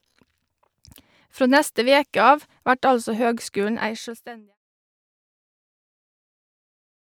Frå neste veke av vert altså høgskulen ei sjølvstendig eining, eit eige aksjeselskap